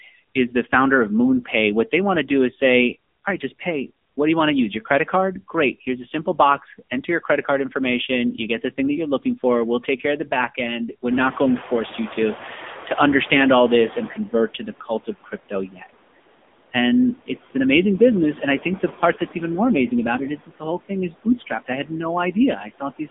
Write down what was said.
is the founder of MoonPay. What they want to do is say, all right, just pay what do you want to use? Your credit card? Great. Here's a simple box. Enter your credit card information. You get the thing that you're looking for. We'll take care of the back end. We're not going to force you to to understand all this and convert to the cult of crypto yet. And it's an amazing business. And I think the part that's even more amazing about it is that the whole thing is bootstrapped. I had no idea. I thought these